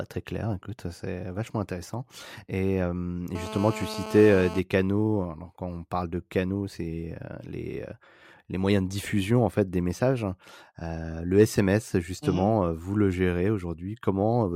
très clair, écoute, c'est vachement intéressant. Et, justement, tu citais des canaux. quand on parle de canaux, c'est les les moyens de diffusion en fait des messages. Euh, le SMS justement, mmh. euh, vous le gérez aujourd'hui. Comment euh,